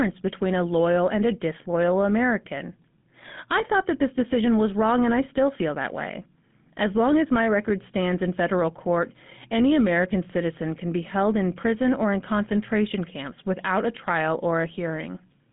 between a loyal and a disloyal American. I thought that this decision was wrong, and I still feel that way. As long as my record stands in federal court, any American citizen can be held in prison or in concentration camps without a trial or a hearing.